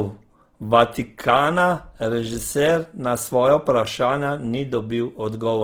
Vatikana režiser na svoja vprašanja ni dobil odgovorov.